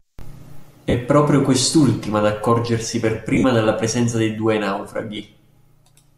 È proprio quest'ultima ad accorgersi per prima della presenza dei due "naufraghi".